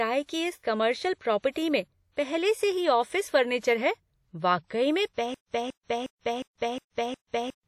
किराये की इस कमर्शियल प्रॉपर्टी में पहले से ही ऑफिस फर्नीचर है, वाकई में पैसे